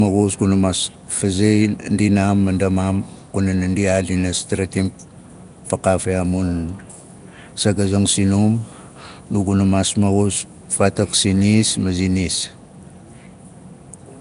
maxus kuna naandiaa dina steretim fakaaf yaa a mun sagazang sinum nu guna maas maxus